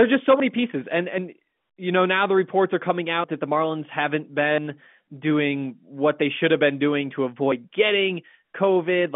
just so many pieces, and and you know now the reports are coming out that the Marlins haven't been doing what they should have been doing to avoid getting COVID.